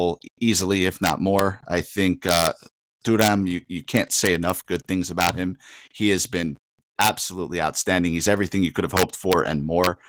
easily, if not more. I think uh, Thuram, you, you can't say enough good things about him. He has been absolutely outstanding. He's everything you could have hoped for and more